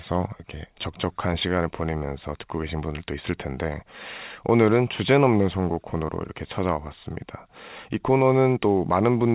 안에서 이렇게 적적한 시간을 보내면서 듣고 계신 분들도 있을 텐데 오늘은 주제 넘는 선곡 코너로 이렇게 찾아와 봤습니다. 이 코너는 또 많은